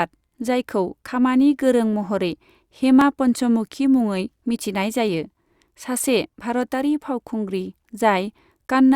जायखौ खामानि गोरों महरै हेमा पन्चमुखी मुङै मिथिनाय जायो, सासे भारतारि फावखुंग्रि जाय कन्नड़